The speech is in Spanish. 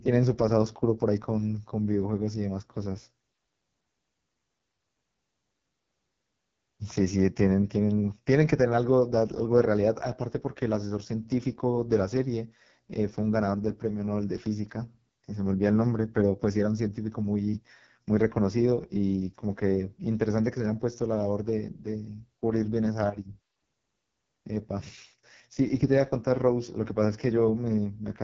tienen su pasado oscuro por ahí con, con videojuegos y demás cosas. Sí, sí, tienen, tienen, tienen que tener algo, de- algo de realidad, aparte porque el asesor científico de la serie eh, fue un ganador del premio Nobel de Física, que se me olvida el nombre, pero pues sí era un científico muy, muy reconocido y como que interesante que se hayan puesto la labor de, de cubrir bienes a Ari. Sí, y que te voy a contar, Rose, lo que pasa es que yo me, me acabé